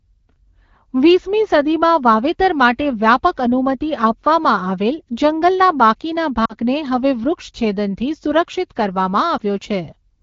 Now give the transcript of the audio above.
વીસમી સદીમાં વાવેતર માટે વ્યાપક અનુમતિ આપવામાં આવેલ, જંગલના બાકીના ભાગને હવે વૃક્ષછેદનથી સુરક્ષિત કરવામાં આવ્યો છે.